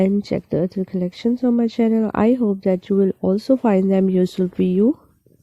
and check the other collections on my channel. I hope that you will also find them useful for you.